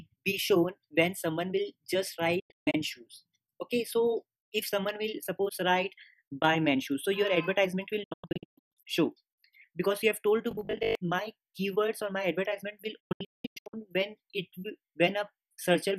be shown when someone will just write "man shoes okay so if someone will suppose write buy man shoes so your advertisement will not going to show because we have told to google that my keywords or my advertisement will only be shown when it when a searcher